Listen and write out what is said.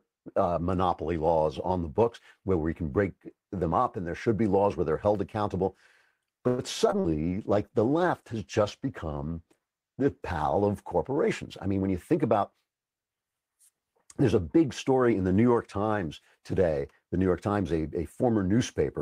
uh, monopoly laws on the books where we can break them up, and there should be laws where they're held accountable. But suddenly, like the left has just become the pal of corporations. I mean, when you think about there's a big story in the New York Times today, the New York Times, a, a former newspaper,